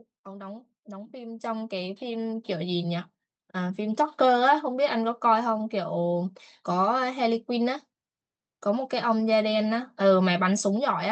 ông đóng đóng phim trong cái phim kiểu gì nhỉ à, phim Joker á không biết anh có coi không kiểu có Harley Quinn á có một cái ông da đen á ừ mà bắn súng giỏi